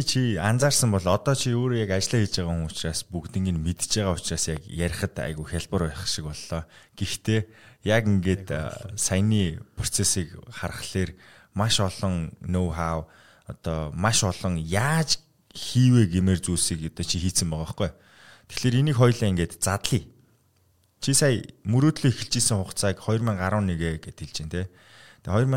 чи анзаарсан бол одоо чи өөрөө яг ажиллаа хийж байгаа хүн учраас бүгднийг нь мэдж байгаа учраас яг ярихад айгүй хялбар байх шиг боллоо. Гэхдээ яг ингээд э, саяны процессыг харахад маш олон know how одоо маш олон яаж хийвэ гэмээр зүйлсийг одоо чи хийцэн байгаа байхгүй. Тэгэхээр энийг хоёлаа ингээд задлаа. Чи сая мөрөөдлөө эхэлжсэн хугацааг 2011 гэж хэлж байна те. Тэгээ